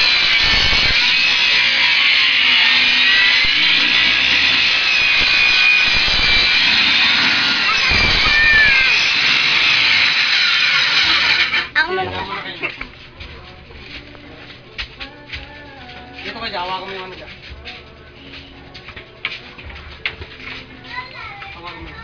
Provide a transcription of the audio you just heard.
고민합니다. morning.